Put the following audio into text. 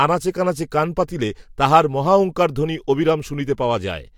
আনাচে কানাচে কান পাতিলে তাহার মহাওঙ্কারধ্বনি, অবিরাম, শুনিতে পাওয়া যায়